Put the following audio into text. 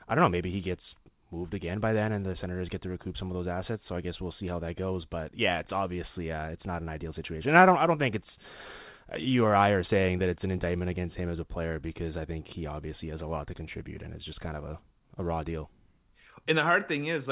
I don't know, maybe he gets moved again by then, and the Senators get to recoup some of those assets. So I guess we'll see how that goes. But yeah, it's obviously uh, it's not an ideal situation. And I don't I don't think it's uh, you or I are saying that it's an indictment against him as a player because I think he obviously has a lot to contribute, and it's just kind of a, a raw deal. And the hard thing is,